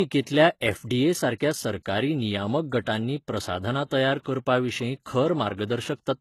अमेरिकेंतल्या एफडीए सारक्या सरकारी नियामक गटांनी प्रसाधनां तयार करपाविशीं खर मार्गदर्शक